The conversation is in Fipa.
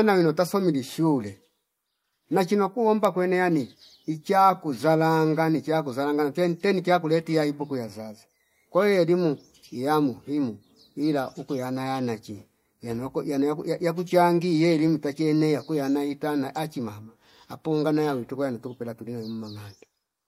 wino tasomile shule nachino kuomba kwene yani ichakuzalanga ni chakuzalanga nate teni chakulia tia ipo kuyazaza kwahio elimu iya muhimu ila ukuyana yanachi yano yako yanoyako yakuchangi elimu tachiene yaku yana itana achi mama apungano yawitujo yanituko pela tulio mmamange